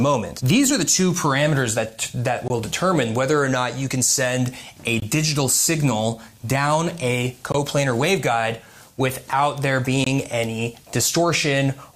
moment. These are the two parameters that that will determine whether or not you can send a digital signal down a coplanar waveguide without there being any distortion